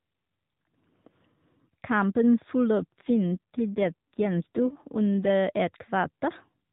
Kampen forløp fint til det gjensto under et kvarter.